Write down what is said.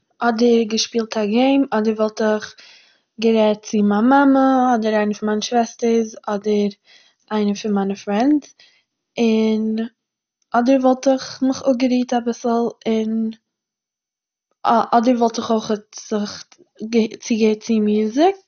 אדער געשפילט א געים אדער וואלט איך גערעדט צו מיין מאמע אדער צו מיין שוועסטער'ס אדער, איינע פון מיינע פרענדס און, אדער וואלט איך מיך אפגערוהט אביסל אין- א- אדער וואלט איך אויכ'עט זיך גע- צוגעהערט צו מיוזיק,